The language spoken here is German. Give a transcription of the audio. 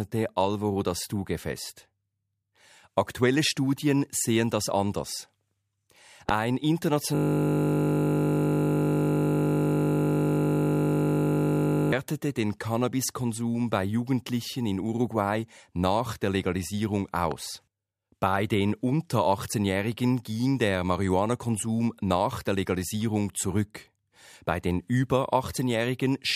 Alvaro das Duge fest. Aktuelle Studien sehen das anders. Ein internationales wertete den Cannabiskonsum bei Jugendlichen in Uruguay nach der Legalisierung aus. Bei den unter 18-Jährigen ging der Marihuana-Konsum nach der Legalisierung zurück. Bei den über 18-Jährigen